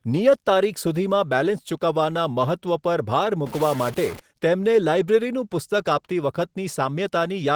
નિયત તારીખ સુધીમાં બેલેન્સ ચૂકવવાના મહત્ત્વ પર ભાર મૂકવા માટે તેમને લાઇબ્રેરીનું પુસ્તક આપતી વખતની સામ્યતાની